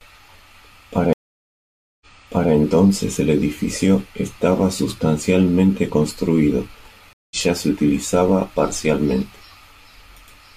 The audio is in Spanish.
Para entonces el edificio estaba sustancialmente construido ya se utilizaba parcialmente.